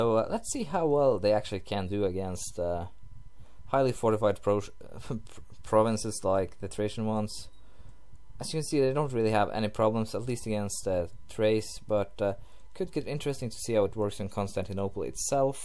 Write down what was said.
uh, let's see how well they actually can do against uh, highly fortified pro provinces like the Thracian ones. As you can see, they don't really have any problems, at least against uh, Thrace, but uh, could get interesting to see how it works in Constantinople itself.